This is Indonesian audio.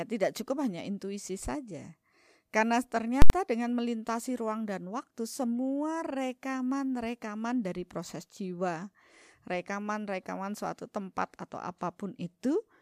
tidak cukup hanya intuisi saja. Karena ternyata dengan melintasi ruang dan waktu, semua rekaman-rekaman dari proses jiwa, rekaman-rekaman suatu tempat atau apapun itu